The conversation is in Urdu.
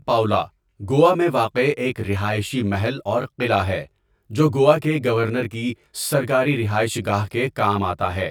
پاؤلا، گوا میں واقع ایک رہائشی محل اور قلعہ ہے جو گوا کے گورنر کی سرکاری رہائش گاہ کے کام آتا ہے۔